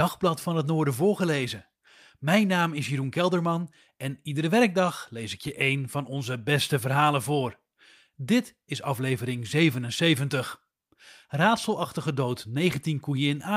Dagblad van het Noorden voorgelezen. Mijn naam is Jeroen Kelderman en iedere werkdag lees ik je een van onze beste verhalen voor. Dit is aflevering 77. Raadselachtige dood 19 koeien in